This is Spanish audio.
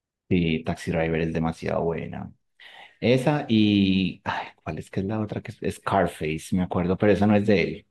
Sí, Taxi Driver es demasiado buena. Esa y... Ay, ¿cuál es que es la otra? Que es Scarface, me acuerdo, pero esa no es de él.